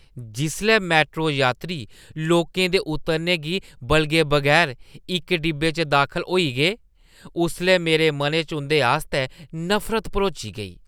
जिसलै मैट्रो यात्री लोकें दे उतरने गी बलगे बगैर इक डिब्बे च दाखल होई गे, उसलै मेरे मनै च उं'दे आस्तै नफरत भरोची गेई।